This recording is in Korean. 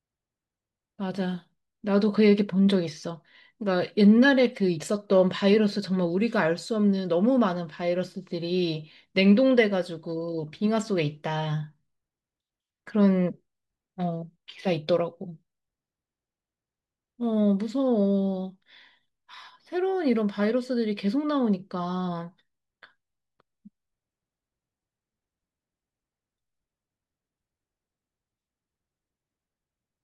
맞아. 나도 그 얘기 본 적 있어. 그러니까 옛날에 그 있었던 바이러스 정말 우리가 알 수 없는 너무 많은 바이러스들이 냉동돼가지고 빙하 속에 있다. 그런 어, 기사 있더라고. 어, 무서워. 새로운 이런 바이러스들이 계속 나오니까